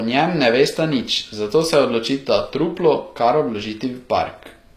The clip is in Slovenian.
njem ne vesta nič, zato se odločita truplo kar odložiti v park.